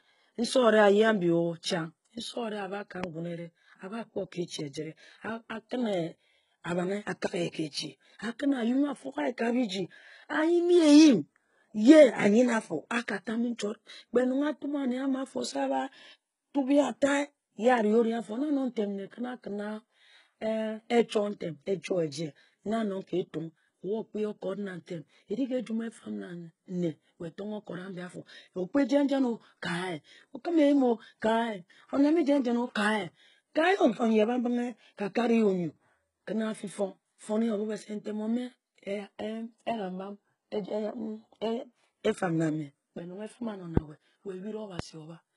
se-orle ayi an-ji-o chang. Nse orie abhe ka ngun a-bha kpor ka echi ejit-re. A kǝn a-junghe a-cabi-ye ca echi, a fork a-yung a me a-yim-mi-ye eyim, aka tame nchot kpe nong a-tom ane aba tobe ye atai, ye ari-ori afo na-nong ntem nne kǝn a kǝn-na echoi ntm-ne na nong ka Etung, o-bu okpi okot na nte erig ejum efam na ne, we tonghe okot am-bi afo-a-non okpi jen-jen-o, kai, okim eyim o-kai, ofonne jen-o, kai. Kai, kai oyeba-mbinghe ka kai onyuk. Kǝn afifiong foni ye ochi, se ntem-ome, ka wua n-do. Ka erang m-ba efam na-me. We bhiri Obasi o-ba,